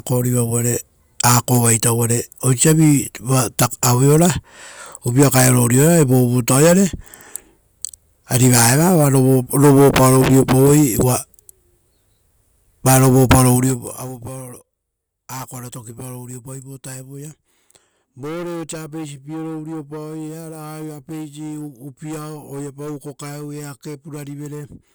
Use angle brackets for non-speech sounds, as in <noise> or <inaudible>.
aako riva uvare, akovaita uvare oiso sa viva ita aue ora, upia kae ora uriora vo vutao iare, ari vaeva oa rovoparo urio pauei uva <hesitation> akoara tokipaoro uriopauei vo vutao ia vore osa apeisi pie oro uriopaoi, earaga apeisi upiao. oirapa uko kaeu, eake purarivero,